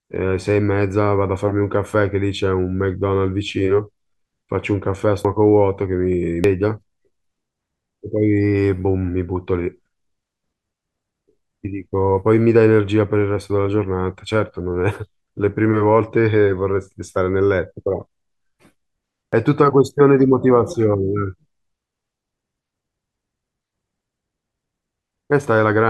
eh, sei e mezza vado a farmi un caffè, che lì c'è un McDonald's vicino, faccio un caffè a stomaco vuoto che mi, sveglia e poi boom, mi butto lì. Ti dico, poi mi dà energia per il resto della giornata. Certo, non è le prime volte che vorresti stare nel letto, però è tutta una questione di motivazione. eh. Questa è la